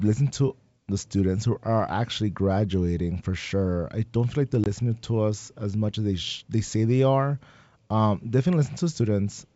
listen to the students who are actually graduating for sure. I don't feel like they're listening to us as much as they sh- they say they are. Um, definitely listen to students.